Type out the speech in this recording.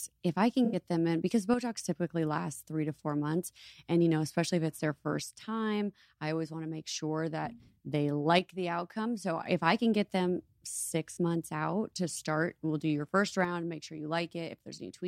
if i can get them in because botox typically lasts three to four months and you know especially if it's their first time i always want to make sure that they like the outcome so if i can get them six months out to start. We'll do your first round, make sure you like it. If there's any tweaks